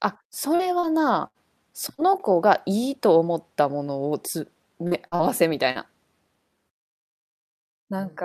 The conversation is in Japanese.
あ、それはな、その子がいいと思ったものを詰め合わせみたいな。なん